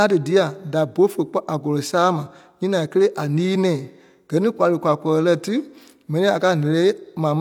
tí dia da polu fe kpɔ́ a kɔlɔ saa ma nyiti-ŋai kelee a lii-nɛ̃ɛ. Gɛ-ní kwa li kwa kɔlɔ lɛ tí, mɛni a kɛ́ a lɛ̂lɛɛ maa